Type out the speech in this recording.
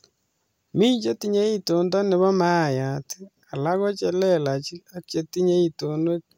mi chetinyei itondo nebo mayayat, alak ko lelach ak chetinyei itonwek